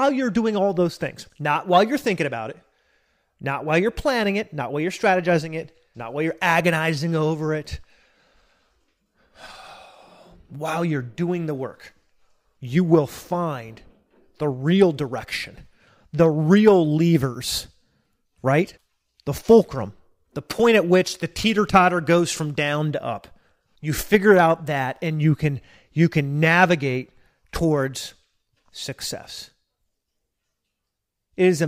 you're doing all those things, not while you're thinking about it, not while you're planning it, not while you're strategizing it, not while you're agonizing over it, while you're doing the work, you will find the real direction, the real levers right? The fulcrum, the point at which the teeter totter goes from down to up. You figure out that and you can you can navigate towards success. It is